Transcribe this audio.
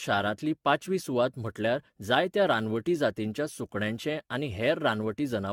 शारांतली पाचवी सुवात म्हटल्यार जायत्या रानवटी जातींच्या सुकण्यांचें आनी हेर रानवटी